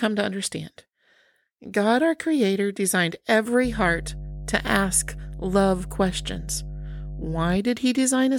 come to understand God, our Creator, designed every heart to ask love questions. Why did He design